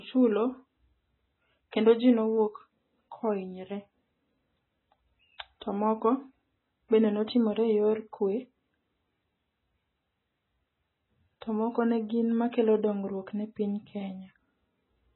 tulo kendo jii nowuok kohinyore to moko bende notimore e yor kwee to moko negin makelo dongruok e piny Kenya